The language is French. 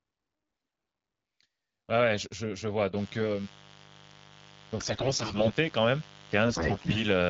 Ouais, ouais, je, vois. Donc, donc, ça commence à remonter quand même. 15, 30 000